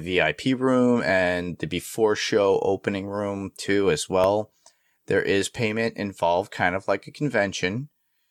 VIP room and the before show opening room too as well. There is payment involved kind of like a convention,